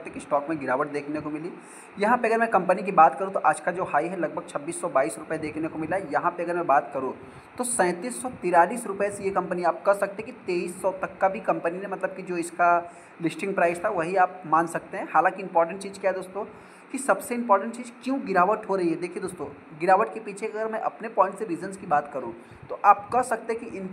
हैं कि स्टॉक में गिरावट देखने को मिली यहाँ पे अगर मैं कंपनी की बात करूँ तो आज का जो हाई है लगभग छब्बीस सौ बाईस रुपये देखने को मिला यहाँ पर अगर मैं बात करूँ तो सैंतीस सौ तिरालीस रुपये से ये कंपनी आप कह सकते कि तेईस सौ तक का भी कंपनी ने मतलब कि जो इसका लिस्टिंग प्राइस था वही आप मान सकते हैं हालाँकि इंपॉर्टेंट चीज़ क्या है दोस्तों कि सबसे इंपॉर्टेंट चीज़ क्यों गिरावट हो रही है देखिए दोस्तों गिरावट के पीछे अगर मैं अपने पॉइंट से रीजंस की बात करूँ तो आप कह सकते हैं कि इनके